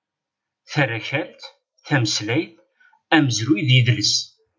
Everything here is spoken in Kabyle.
tarakalt, tameslayt, amezruy d yedles.